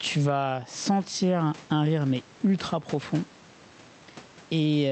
tu vas sentir un rire mais ultra profond. Et,